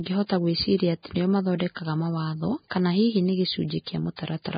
mangĩhota gwĩciria atĩ nĩo mathondekaga mawatho, kana hihi nĩ gĩcunjĩ kĩa mũtaratara